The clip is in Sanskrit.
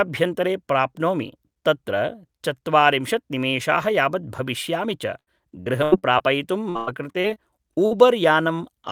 प्राप्नोमि तत्र चत्वारिंशत्‌निमेषाः यावत् भविष्यामि च गृहं प्रापयितुं मम कृते ऊबर्‌यानम्